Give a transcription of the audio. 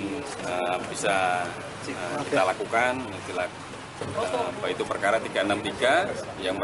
uh, bisa uh, kita lakukan, kita eh, uh, itu perkara 363, yang